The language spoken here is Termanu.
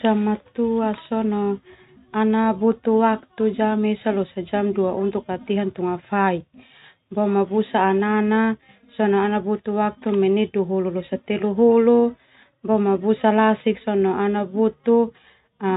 matua sona ana butuh waktu jam esa losa jam dua untuk latihan tunga faik. Kalo busa anana sona ana butuh waktu menit dua hulu losa menit telu hulu boma busa lasik sona ana butuh